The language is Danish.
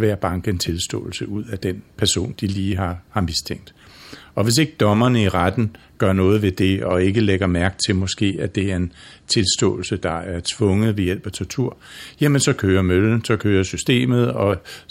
ved at banke en tilståelse ud af den person, de lige har, har mistænkt. Og hvis ikke dommerne i retten gør noget ved det, og ikke lægger mærke til måske, at det er en tilståelse, der er tvunget ved hjælp af tortur, jamen så kører møllen, så kører systemet, og